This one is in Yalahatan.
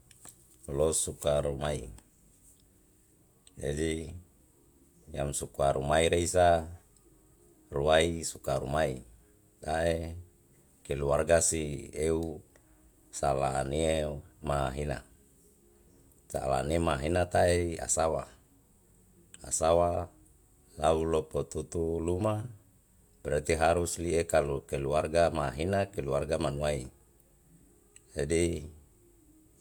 Lou suka rumai jadi yang suka rumai re isa ruai suka rumai tae keluarga si ehu salanieu mahina. salani mahanina tae i asawa, asawa lau lopo tutu luma berati harus li'e kalu keluarga ma'ahina keluarga manuwai jadi